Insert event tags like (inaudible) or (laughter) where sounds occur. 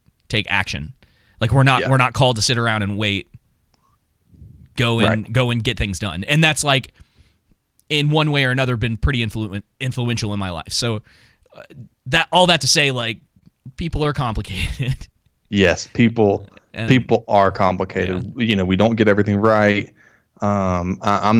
take action. Like we're not yeah. we're not called to sit around and wait. Go and right. go and get things done. And that's like in one way or another been pretty influ- influential in my life. So uh, that all that to say like people are complicated. (laughs) Yes, people and, people are complicated. Yeah. You know, we don't get everything right. Um, I, am